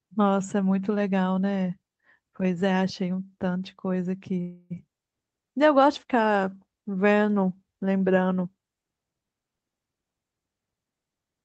Nossa, é muito legal, né? Pois é, achei um tanto de coisa aqui. E eu gosto de ficar vendo, lembrando.